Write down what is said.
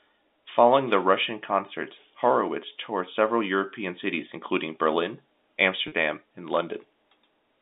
Following the Russian concerts, Horowitz toured several European cities including Berlin, Amsterdam, and London.